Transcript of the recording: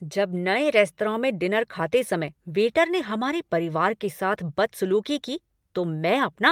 जब नए रेस्तरां में डिनर खाते समय वेटर ने हमारे परिवार के साथ बदसलूकी की तो मैं अपना